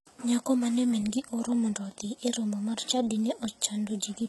Nyako mane mingi ooro mondo odhine e romo mar chadi ne ochado ji gi